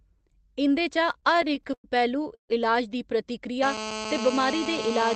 इं'दे चा हर इक पैह्‌‌लू इलाज दी प्रतिक्रिया ते बमारी दे ईलाज गी